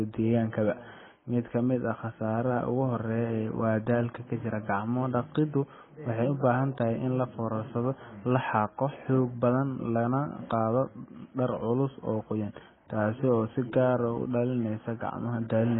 deegaanka. Mid ka mid ah khasaaraha ugu horreeya waa daalka jirka. Gacmo dhaqiddu waxay u baahan tahay in la foorarsado, la xaaqo xoog badan, lana qaado dhar culus oo qoyan, taasoo si gaar ah u daalisaa